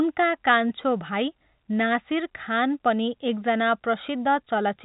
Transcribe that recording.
उनका कान्छो भाइ नासिर खान पनि एकजना प्रसिद्ध